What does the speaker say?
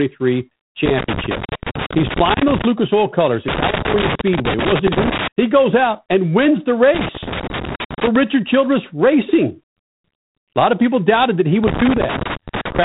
championship. He's flying those Lucas Oil colors at California Speedway. What does he do? He goes out and wins the race for Richard Childress Racing. A lot of people doubted that he would do that.